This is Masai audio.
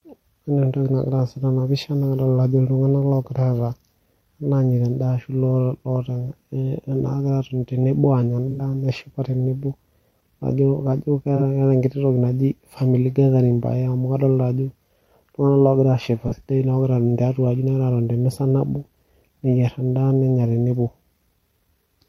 Wore entoki nagira aasa tena pisha naa kadolita ajo iltunganak loogira anya endaa ashu loogira atoni tenebo anya endaa, neshipa tenebo kajo ketaa enkiti toki naji family gathering paye amu kadolita ajo iltunganak loogira ashipa esidai, negira aatoni tiatua aji, negira aatoni temisa nabo, neyier endaa nenya tenebo.